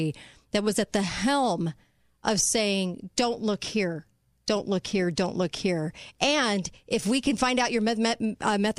that was at the helm of saying don't look here don't look here, don't look here. And if we can find out your uh,